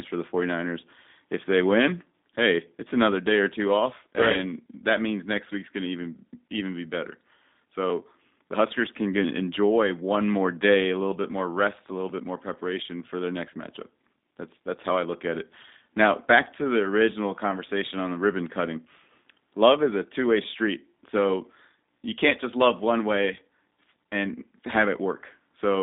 for the 49ers? If they win, hey, it's another day or two off, right. and that means next week's going to even even be better. So the Huskers can enjoy one more day, a little bit more rest, a little bit more preparation for their next matchup. That's that's how I look at it. Now, back to the original conversation on the ribbon cutting. Love is a two way street. So you can't just love one way and have it work. So